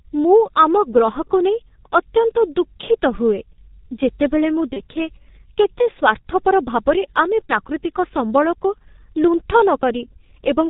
ମୁଁ ଆମ ଗ୍ରହକୁ ନେଇ ଅତ୍ୟନ୍ତ ଦୁଃଖିତ ହୁଏ, ଯେତେବେଳେ ମୁଁ ଦେଖେ କେତେ ସ୍ୱାର୍ଥପର ଭାବରେ ଆମେ ପ୍ରାକୃତିକ ସମ୍ବଳକୁ ଲୁଣ୍ଠନ କରି ଏବଂ